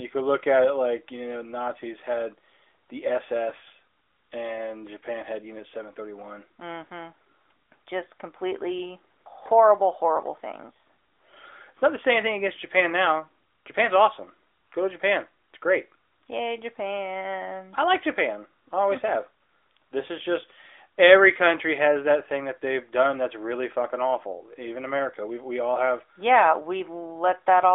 You could look at it like, you know, Nazis had the SS and Japan had Unit 731. Mm-hmm. Just completely horrible, horrible things. It's not to say anything against Japan now. Japan's awesome. Go to Japan. It's great. Yay, Japan. I like Japan. I always mm-hmm. have. This is just every country has that thing that they've done that's really fucking awful. Even America, we we all have. Yeah, we let that all